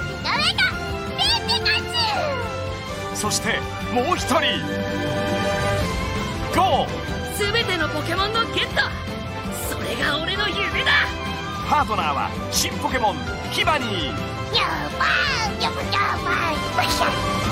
ダメピピカチュウそしてもう一人ゴー全てのポケモンのゲットパートナーは新ポケモンヒバニー